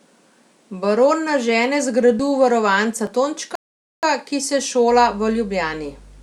Baron nažene z gradu varovanca Tončka, ki se šola v Ljubljani.